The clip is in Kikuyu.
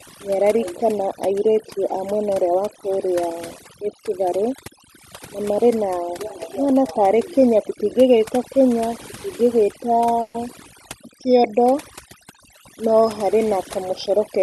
nyarari kana airĩtu a mwena ũrĩa wa kũrĩa Rift valley, na marĩ na kĩhana tarĩ kĩnya, tũtingĩgĩta kĩnya, tũtingĩgĩta kĩondo, no harĩ na kamũcoro